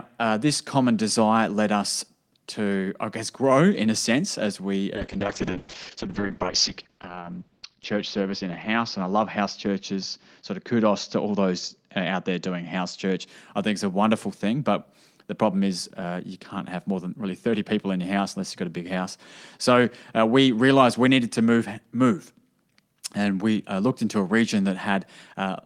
uh, this common desire led us to, I guess, grow in a sense as we uh, conducted a sort of very basic um, church service in a house. And I love house churches, sort of kudos to all those uh, out there doing house church. I think it's a wonderful thing, but the problem is uh, you can't have more than really 30 people in your house unless you've got a big house. So uh, we realized we needed to move move, and we uh, looked into a region that had uh,